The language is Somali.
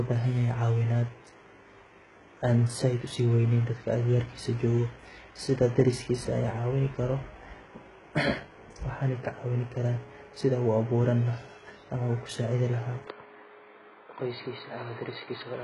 bahan yahay caawinad an zaaid usi weyneyn dadka agagaarsi jogo sida dariskiisa aya caawini karo waxayna kacaawini karan sida uu u abuurani laha ama uu kusaacidi laha qoyskisa ama dariiskiisa oo